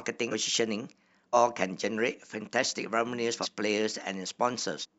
marketing positioning basketball can generate fantastic revenues for players and sponsors